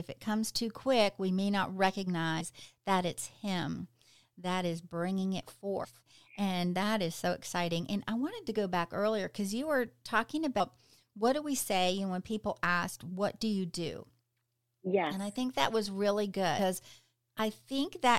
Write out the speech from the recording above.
if it comes too quick, we may not recognize that it's Him that is bringing it forth. And that is so exciting. And I wanted to go back earlier because you were talking about what do we say when people asked, What do you do? Yeah. And I think that was really good because I think that